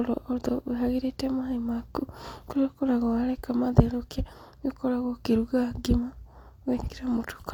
ũhagĩrĩte maĩ maku, kũrĩa ũkoragwo wareka matherũke, nĩũkoragwo ũkĩruga ngima ,ũgekĩra mũtu